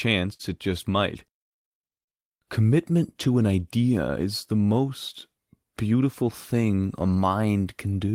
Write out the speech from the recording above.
chance it just might. Commitment to an idea is the most beautiful thing a mind can